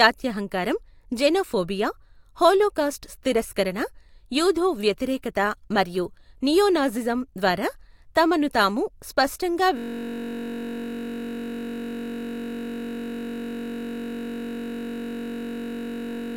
జాత్యహంకారం, xenophobia, holocaust తిరస్కరణ, యూదు వ్యతిరేకత మరియు నియో నాజిజం ద్వారా తమను తాము స్పష్టంగా